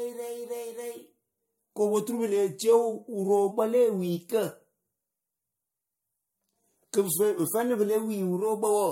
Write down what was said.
rɛyɩ rɛyɩ kopoturu pɨ lée tie wɨrookpǝ le ewiikǝ. kɨ pɨ vǝnɨŋ pɨle wi wɨrookpǝ wɔɔ,